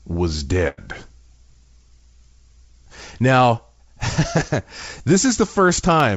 was dead. Now, this is the first time